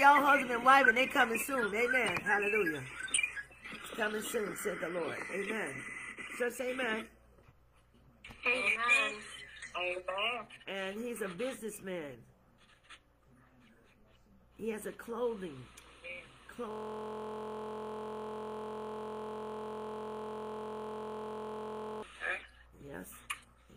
y'all husband and wife, and they coming soon. Amen. Hallelujah. It's coming soon, said the Lord. Amen. Church, amen. Amen. Amen. And he's a businessman. He has a clothing clothing Okay. Yes.